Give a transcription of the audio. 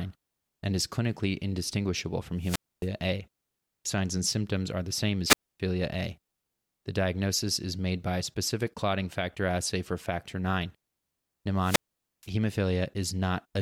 and is clinically indistinguishable from A. Signs and symptoms are the same as hemophilia A. The diagnosis is made by a specific clotting factor assay for factor 9. Mnemonic Hemophilia is not a